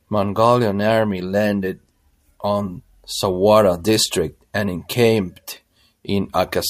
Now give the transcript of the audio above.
Mongolian Army landed on Sawara District and encamped in